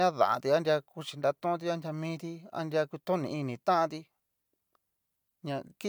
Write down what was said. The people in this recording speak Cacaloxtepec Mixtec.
ña da'a ti anria nratonti anria miti, anria kutoni ini tanti ña